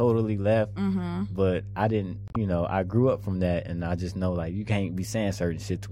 totally left, mm-hmm. but I didn't, you know, I grew up from that and I just know like you can't be saying certain shit to